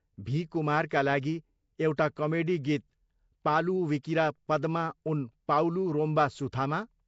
भी. कुमारका लागि एउटा कमेडी गीत 'पालु विकिरा पद्मा उन पाउलु रोम्बा सुथामा?'